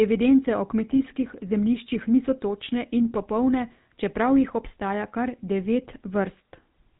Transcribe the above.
evidence o kmetijskih zemljiščih niso točne in popolne, čeprav jih obstaja kar devet vrst.